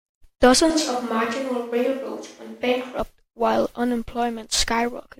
Dozens of marginal railroads went bankrupt while unemployment skyrocketed.